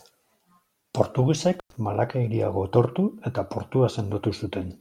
Portugesek Malaka Hiria gotortu, eta portua sendotu zuten.